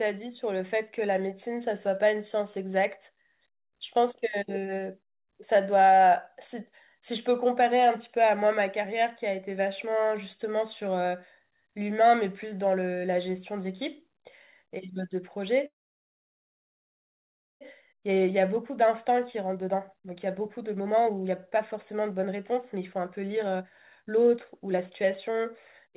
as dit sur le fait que la médecine, ça soit pas une science exacte. Je pense que euh, ça doit. Si, si je peux comparer un petit peu à moi ma carrière qui a été vachement justement sur euh, l'humain, mais plus dans le, la gestion d'équipe et les modes de projet, il y a, il y a beaucoup d'instincts qui rentrent dedans. Donc, il y a beaucoup de moments où il n'y a pas forcément de bonne réponse, mais il faut un peu lire euh, l'autre ou la situation